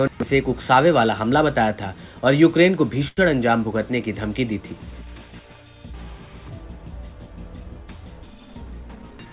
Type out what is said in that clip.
इसे एक उकसावे वाला हमला बताया था और यूक्रेन को भीषण अंजाम भुगतने की धमकी दी थी